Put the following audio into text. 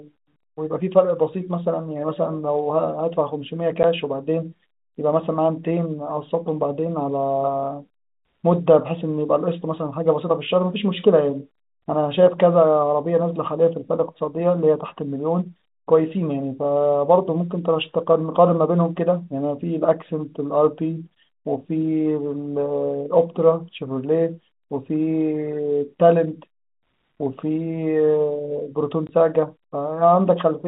ويبقى في فرق بسيط مثلا يعني مثلا لو ه- هدفع 500 كاش وبعدين يبقى مثلا معايا 200 اقسطهم بعدين على مده بحيث ان يبقى القسط مثلا حاجه بسيطه في الشهر مفيش مشكله يعني انا شايف كذا عربيه نازله حاليا في الفئه الاقتصاديه اللي هي تحت المليون كويسين يعني فبرضه ممكن ترش- تقار- نقارن ما بينهم كده يعني في الاكسنت الار بي وفي ال- الاوبترا شيفروليه وفي تالنت وفي بروتون ساجا عندك خلفيه